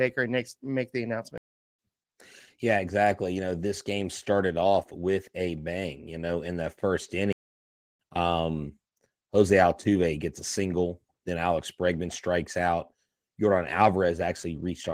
Baker next make the announcement. Yeah, exactly. You know, this game started off with a bang. You know, in the first inning, um, Jose Altuve gets a single, then Alex Bregman strikes out. Yordan Alvarez actually reached